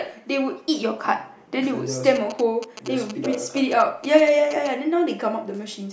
like they would eat your card then they would stamp a hole then they will spit it out ya ya ya ya ya then now they come out the machine